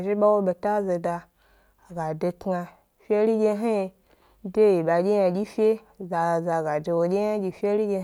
zhi ba wo beta zo da, a ga de kna, feri dye hna de yi badye ynadyi fe, zaza ga de wodye yna dyi fedye